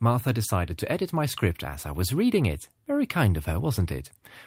Martha decided to edit my script as I was reading it. Very kind of her, wasn't it?